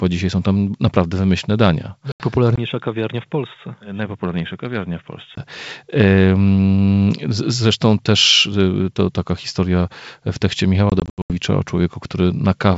a dzisiaj są tam naprawdę wymyślne dania. Najpopularniejsza kawiarnia w Polsce. Y, najpopularniejsza kawiarnia w Polsce. zresztą też to taka historia w tekście Michała Dobrołowicza o człowieku, który na kawę